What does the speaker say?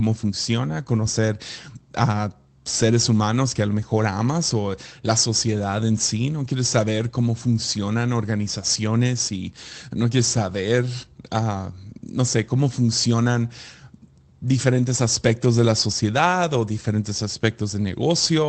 cómo funciona, conocer a seres humanos que a lo mejor amas o la sociedad en sí, no quieres saber cómo funcionan organizaciones y no quieres saber, ah, no sé, cómo funcionan diferentes aspectos de la sociedad o diferentes aspectos de negocio